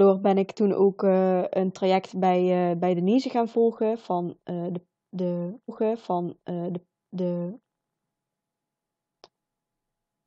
ben ik toen ook eh, een traject bij, uh, bij Denise gaan volgen van de, de